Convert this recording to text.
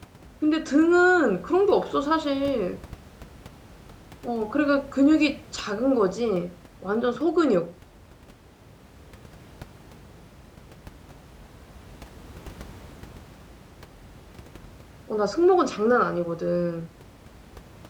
근데 등은 그런 게 없어, 사실. 어, 그러니까 근육이 작은 거지. 완전 소근육. 어, 나 승모근 장난 아니거든.